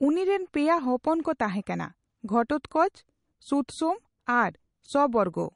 ᱩᱱᱤᱨᱮᱱ ᱯᱮᱭᱟ ᱦᱚᱯᱚᱱ ᱠᱚ ᱛᱟᱦᱮᱸ ᱠᱟᱱᱟ ᱜᱷᱴᱳᱛᱠᱚᱪ, ᱥᱩᱛᱥᱳᱢ ᱟᱨ ᱥᱚᱵᱚᱨᱜᱽ ᱾